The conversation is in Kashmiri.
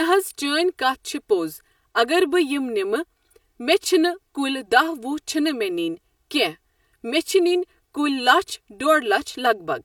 حظ چأنۍ کَتھ چھِ پوٚز اگر بہٕ یِم نِمہٕ مےٚ چھِنہٕ کُلۍ دہ وُہ چھِنہٕ مےٚ نِنۍ کینٛہہ مےٚ چھِ نِنۍ کُلۍ لَچھ ڈۄڑ لَچھ لگ بگ۔